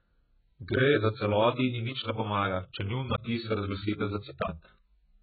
Gre za celoti in nič ne pomaga, če njun natis razglasite za citat.